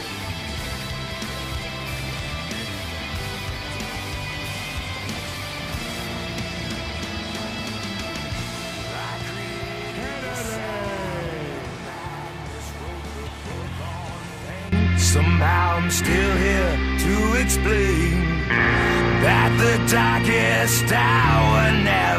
Somehow I'm still here to explain that the darkest hour never